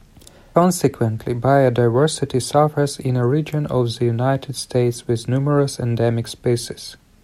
Consequently, biodiversity suffers in a region of the United States with numerous endemic species.